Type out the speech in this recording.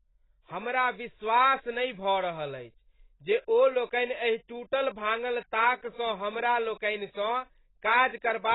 हमरा विश्वास नहि भऽ रहल अछि जे ओ लोकनि एहि टूटल भांगल ताकसँ हमरा लोकनिसँ काज करबाक